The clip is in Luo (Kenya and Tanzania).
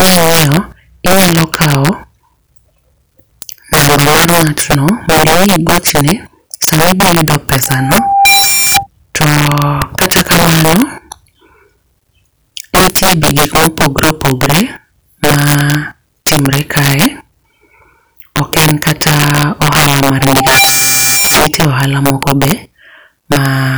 inya nyiewo inya kawo namba mar ng'at no mondo ibi igochne sa ma ibo yudo pesa no to kata kamano nitie be gik ma opogore opogore ma timre kae, ok en kata ohala mar ndiga kende mantie nitie ohala moko be ma